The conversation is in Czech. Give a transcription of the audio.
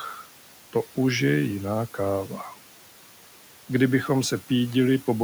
to už je jiná káva. Kdybychom se pídili po